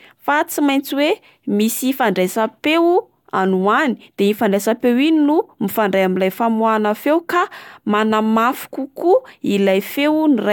fa tsy maintsy oe misy fandraisa-peo any ho any, de iny fandraisa-peo iny no mifandray amin'ilay famoahana feo ka manamafy kokoa ilay feo